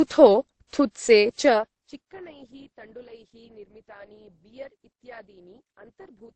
ज़ुथो, थुत्से च, चिक्कणैः तण्डुलैः निर्मितानि बियर् इत्यादीनि अन्तर्भूतानि